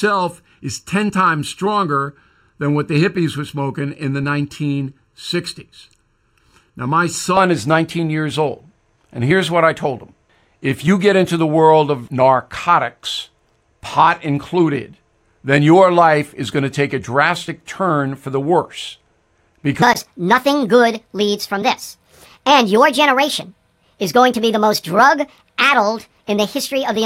itself is 10 times stronger than what the hippies were smoking in the 1960s. Now, my son is 19 years old, and here's what I told him if you get into the world of narcotics, pot included, then your life is going to take a drastic turn for the worse because nothing good leads from this. And your generation is going to be the most drug addled in the history of the